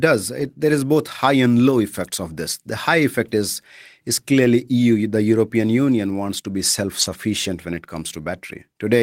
does. It, there is both high and low effects of this. The high effect is is clearly EU, the European Union, wants to be self-sufficient when it comes to battery. Today,